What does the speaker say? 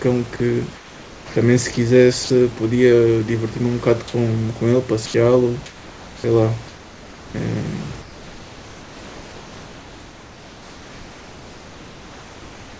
cão que, que também se quisesse podia divertir-me um bocado com, com ele, passeá-lo, sei lá. Hum.